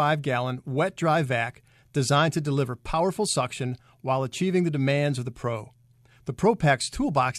gallon wet dry vac designed to deliver powerful suction while achieving the demands of the Pro. The Pro Pack's toolbox